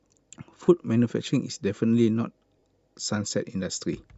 food manufacturing is definitely not sunset industry